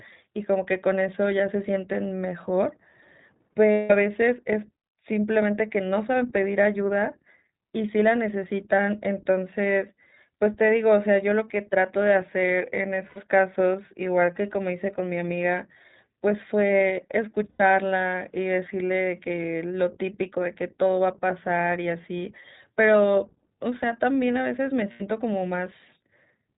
y como que con eso ya se sienten mejor pero veces es simplemente que no saben pedir ayuda y sí la necesitan. Entonces, pues te digo, o sea, yo lo que trato de hacer en esos casos, igual que como hice con mi amiga, pues fue escucharla y decirle que lo típico de que todo va a pasar y así, pero, o sea, también a veces me siento como más